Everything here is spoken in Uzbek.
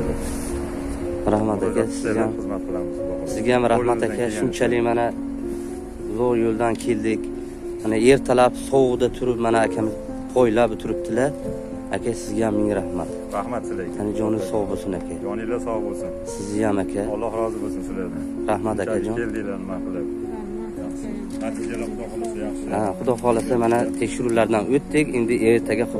kelib rahmat aka sizga ham xizmat qilamiz sizga ham rahmat aka shunchalik mana zo'r yo'ldan keldik mana ertalab sovuqda turib mana akamiz poylab turibdilar aka sizga ham ming rahmat rahmat sizlarga tanijoningiz sog' bo'lsin aka joninglar sog' bo'lsin sizni ham aka alloh rozi bo'lsin sizlardan rahmat akajon keldinglar nima qilib natijalar xudo xohlasa yaxshi ha xudo xohlasa mana tekshiruvlardan o'tdik endi ertaga